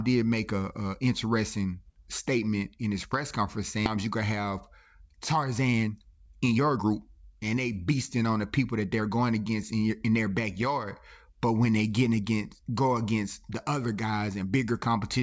did make a, a interesting statement in his press conference saying, sometimes you could have Tarzan in your group and they beasting on the people that they're going against in, your, in their backyard. But when they get against go against the other guys and bigger competition